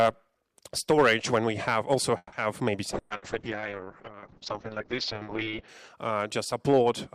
storage when we have also have maybe some kind of API or uh, something like this, and we uh, just upload